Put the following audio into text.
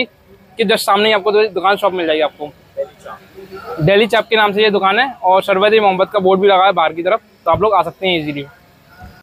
के जस्ट सामने आपको तो दुकान शॉप मिल जाएगी आपको डेली चाप के नाम से ये दुकान है और सरवदी मोहम्मद का बोर्ड भी लगा है बाहर की तरफ तो आप लोग आ सकते हैं इजीली